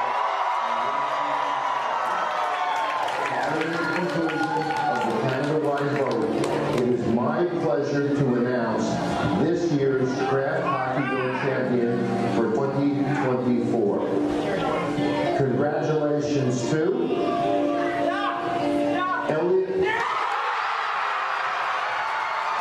conclusion of the vote, it is my pleasure to announce this year's Kraft Hockeyville Champion for 2024. Congratulations to